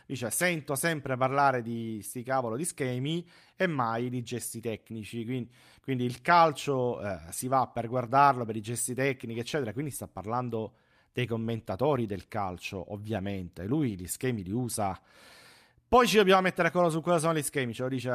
dice sento sempre parlare di sti cavolo di schemi e mai di gesti tecnici, quindi, quindi il calcio eh, si va per guardarlo, per i gesti tecnici, eccetera, quindi sta parlando dei commentatori del calcio, ovviamente, lui gli schemi li usa poi ci dobbiamo mettere a ancora su cosa sono gli schemi, ce lo dice